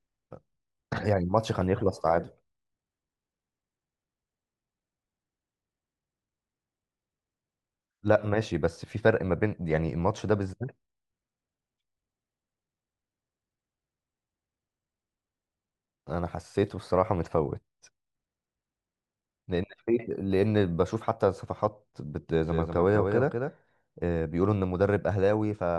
يعني الماتش كان يخلص تعادل لا ماشي بس في فرق ما بين يعني الماتش ده بالذات انا حسيته الصراحه متفوت لان في لان بشوف حتى صفحات بت- زملكاويه وكده آه، بيقولوا ان المدرب اهلاوي